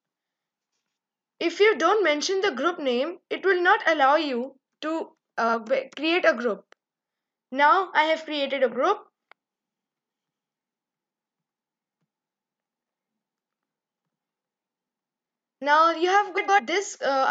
If you don't mention the group name, it will not allow you to uh, create a group. Now I have created a group. Now you have got this uh,